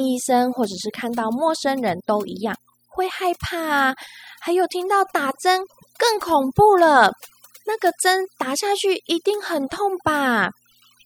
医生，或者是看到陌生人都一样，会害怕啊。还有听到打针，更恐怖了。那个针打下去一定很痛吧？